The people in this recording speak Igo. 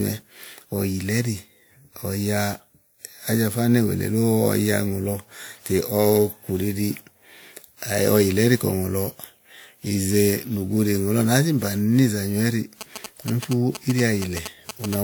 nyowɛ ɔwɔ yìlɛ íɖì ɔwɔ ya ájafá nèwù èle lóo ɔwɔ ya ùŋòlɔ tè ɔwɔ kù ɖiɖi ɔwɔ yìlì íɖì kɔ ùŋò, ìzè nùguɖì ùŋò lɔ nàáa zimì bàni níìza nyowɛɛ̀ ɖìì, úni sú íɖìàyìlɛ úna